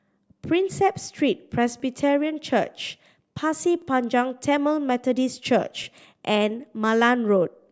Prinsep Street Presbyterian Church Pasir Panjang Tamil Methodist Church and Malan Road